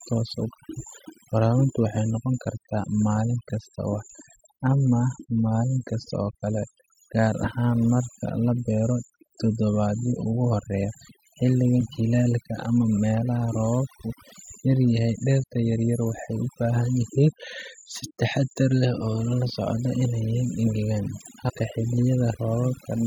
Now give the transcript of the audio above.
toos ah u gasho, warabintu waxay noqon kartaa maalin kasta ama maalin kasta oo kale, gaar ahaan marka la beero toddobaadyadii ugu horreeyay. Xilliga jiilaalka ama meelaha roobku yaryahay, dhirta yaryar waxay u baahan yihiin in si taxaddar leh loo la socdo si aanay u engegin. Halka xilliyada ay roobab